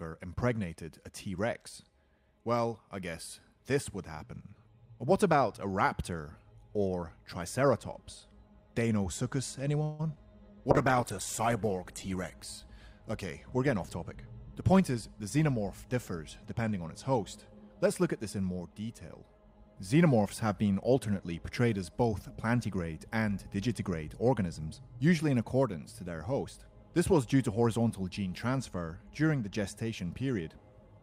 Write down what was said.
impregnated a T-Rex? Well, I guess this would happen. What about a raptor or triceratops? Deinosuchus, anyone? What about a cyborg T-Rex? Okay, we're getting off topic. The point is, the xenomorph differs depending on its host. Let's look at this in more detail. Xenomorphs have been alternately portrayed as both plantigrade and digitigrade organisms, usually in accordance to their host. This was due to horizontal gene transfer during the gestation period,